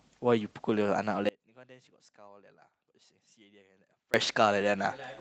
why you pukul your anak all that fresh scar all that lah